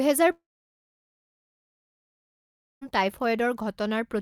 দুহেজাৰ টাইফয়েডৰ ঘটনাৰ